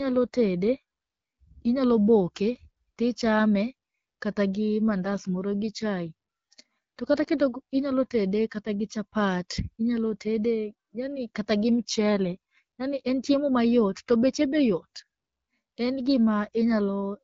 inyalo boke to ixhame kata gi mandas moro gi chae to kata ka inyalo tede kata gi chapat, inyalo tede yani kata gi michele, yani en chiemo mayot to beche be yot. En gima inyalo